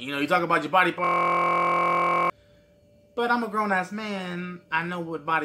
You know, you talk about your body parts, But I'm a grown ass man. I know what body